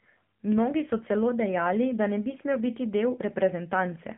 Mnogi so celo dejali, da ne bi smel biti del reprezentance.